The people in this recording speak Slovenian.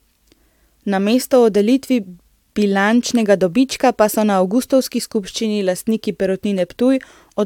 Namesto o delitvi bilančnega dobička so na avgustovski skupščini lastniki Perutnine Ptuj